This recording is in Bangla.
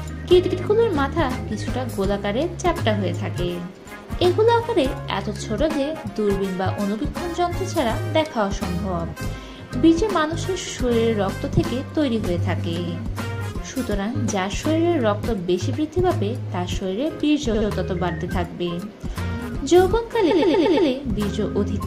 কীটগুলোর মাথা কিছুটা গোলাকারে চ্যাপটা হয়ে থাকে এগুলো আকারে এত ছোট যে দূরবীন বা অনুবীক্ষণ যন্ত্র ছাড়া দেখা অসম্ভব বীজে মানুষের শরীরের রক্ত থেকে তৈরি হয়ে থাকে সুতরাং যার শরীরে রক্ত বেশি বৃদ্ধি পাবে তার শরীরে বীর্য তত বাড়তে থাকবে যৌবনকালে বীর্য অধিক